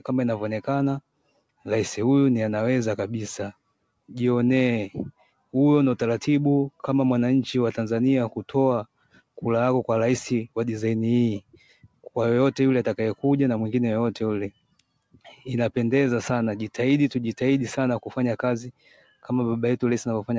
kama inavyoonekana rais huyu ni anaweza kabisa. Jionee huyo na utaratibu kama mwananchi wa Tanzania kutoa kula yako kwa rais wa dizaini hii, kwa yoyote yule atakayekuja na mwingine yoyote yule. Inapendeza sana, jitahidi, tujitahidi sana kufanya kazi kama baba yetu rais anavyofanya